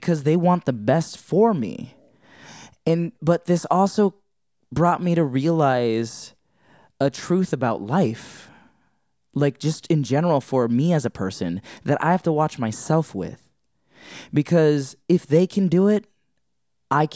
because they want the best for me. And but this also brought me to realize a truth about life. Like just in general for me as a person that I have to watch myself with. Because if they can do it, I